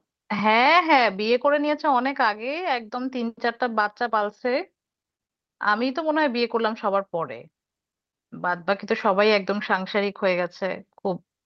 হ্যাঁ হ্যাঁ বিয়ে করে নিয়েছে অনেক আগে একদম তিন চারটা বাচ্চা পালছে আমি তো মনে হয় বিয়ে করলাম সবার পরে বাদ বাকি তো সবাই একদম সাংসারিক হয়ে গেছে খুব